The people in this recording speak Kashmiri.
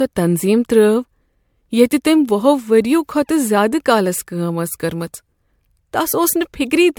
تنظیم ترٛاو ییٚتہ تٔمۍ ۄُہو ؤریو کھۄتہٕ زیٛادٕ کالس کٲم ٲس کٔرمٕژ، تس اوس نہٕ فکری